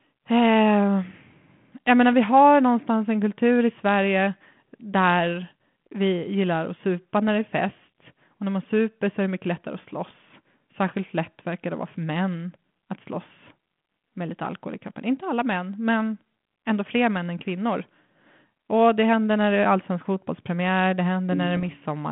eh, jag menar, vi har någonstans en kultur i Sverige där vi gillar att supa när det är fest. Och när man super så är det mycket lättare att slåss. Särskilt lätt verkar det vara för män att slåss med lite alkohol i kroppen. Inte alla män, men ändå fler män än kvinnor. Och det händer när det är allsvensk fotbollspremiär, det händer när det är mm.